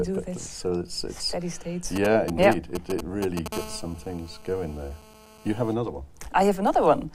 do this? So it's, it's steady states. Yeah, indeed, yeah. It, it really gets some things going there. You have another one. I have another one,